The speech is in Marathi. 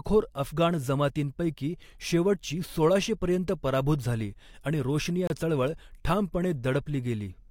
अफगाण जमातींपैकी शेवटची सोळाशे पर्यंत पराभूत झाली आणि रोशनिया चळवळ ठामपणे दडपली गेली.